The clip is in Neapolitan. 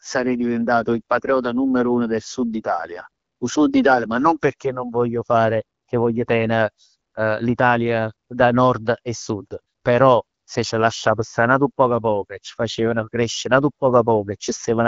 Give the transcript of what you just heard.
sarei diventato il patrono numero uno del Sud Italia. 'O Sud Italia, ma non perchè voglio fare, che ten' l'Italia da Nord e Sud, però se c' lasciav sta n'atu poc e c' facevan crescere n'atu poc poc e c' stev 'na